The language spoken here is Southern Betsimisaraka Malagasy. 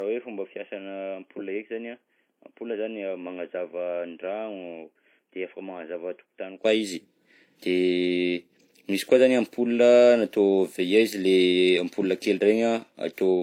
hoe fomba fiasanà ampola ndraiky zany an, ampola magnazava andragno, de afaka magnazava antokontany koa izy, de misy koa zany ampola atao veilleuse ilay ampola kely regny an, akeo